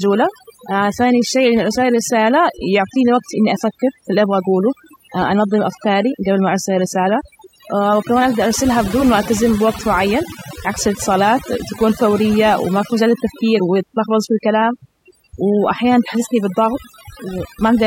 خجولة، آه، ثاني شيء، إن رسائل، رسالة يعطيني وقت إني أفكر في اللي أبغى أقوله، أنظم أفكاري قبل ما أرسل رسالة، وكمان أقدر أرسلها بدون ما ألتزم بوقت معين، عكس الاتصالات تكون فورية، وما في مجال تفكير وتلخبط في الكلام، وأحيانا تحسسني بالضغط، وما أجدر